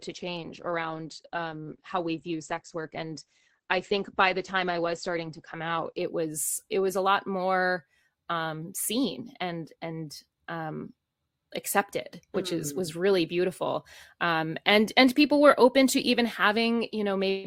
to change around um, how we view sex work and I think by the time I was starting to come out it was it was a lot more um, seen and and um, accepted which mm. is was really beautiful um, and and people were open to even having you know